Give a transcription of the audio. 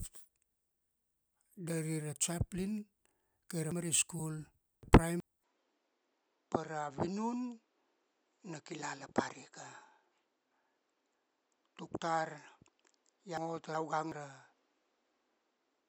dari ra Chairplain kai ra primary school, pa ra vinun na kilala parika. Tuk tar iau ga ngo tara,